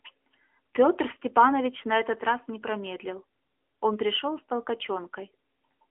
Петр Степанович на этот раз не промедлил; он пришел с Толкаченкой.